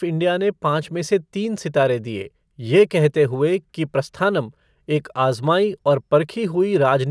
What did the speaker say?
India ने पाँच में से तीन सितारे दिए, यह कहते हुए कि प्रस्थानम एक आज़माई और परखी हुई राजनीतिक